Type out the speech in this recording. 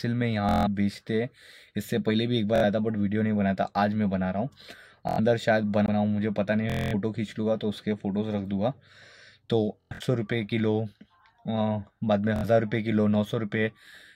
में यहाँ बेचते हैं इससे पहले भी एक बार आया था बट वीडियो नहीं बनाया था आज मैं बना रहा हूँ अंदर शायद बनाऊँ बनाऊँ मुझे पता नहीं फ़ोटो खींच लूँगा तो उसके फ़ोटोज़ रख दूँगा तो आठ सौ रुपये किलो बाद में हज़ार रुपये किलो नौ सौ रुपये